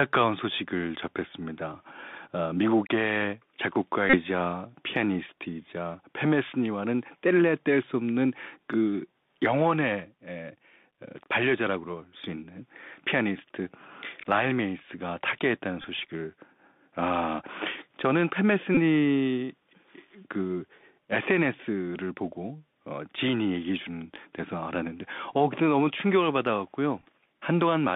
안타까운 소식을 접했습니다. 어, 미국의 작곡가이자 피아니스트이자 페메스니와는 뗄래 뗄수 없는 그 영혼의 에, 어, 반려자라고 그럴 수 있는 피아니스트 라일 메이스가 타계했다는 소식을 아 저는 페메스니 그 SNS를 보고 어, 지인이 얘기해 준 데서 알았는데 어 그때 너무 충격을 받아갖고요 한동안 말을